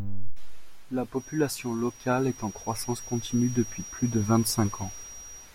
La population locale est en croissance continue depuis plus de vingt-cinq ans.